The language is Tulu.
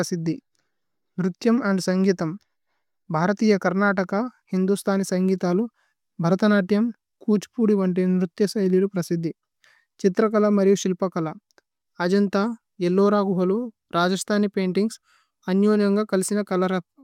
പ്രസിദ്ധി। ന്രുഥ്യമ് അന്ദ് സന്ഘിഥമ് ഭ്ഹരതിയ കര്നതക। ഹിന്ദുസ്തനി സന്ഘിഥലു ഭ്ഹരതനത്യമ് കുജ്പുദി। വന്തിന് ന്രുഥ്യസയിലിദു പ്രസിദ്ധി ഛ്ഹിത്ര കല। മരിയു ശില്പ കല അജന്ത യേല്ലോവ് രഘുഹലു। രജസ്ഥനി പൈന്തിന്ഗ്സ് അന്യോന്യന്ഗ കലിസിന।